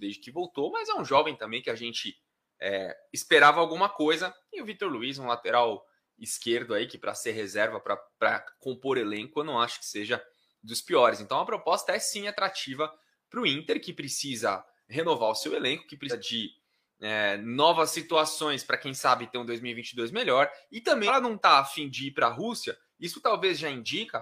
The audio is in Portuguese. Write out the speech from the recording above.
desde que voltou, mas é um jovem também que a gente é, esperava alguma coisa. E o Vitor Luiz, um lateral esquerdo aí, que para ser reserva, para compor elenco, eu não acho que seja dos piores. Então a proposta é sim atrativa para o Inter, que precisa renovar o seu elenco, que precisa de é, novas situações para quem sabe ter um 2022 melhor. E também cara não está afim de ir para a Rússia, isso talvez já indica